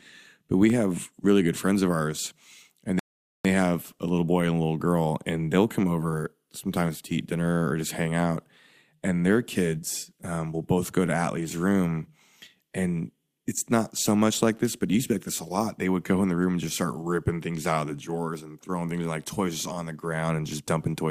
But we have really good friends of ours, and they have a little boy and a little girl, and they'll come over sometimes to eat dinner or just hang out. And their kids um, will both go to Atlee's room, and it's not so much like this, but you expect like this a lot. They would go in the room and just start ripping things out of the drawers and throwing things like toys just on the ground and just dumping toys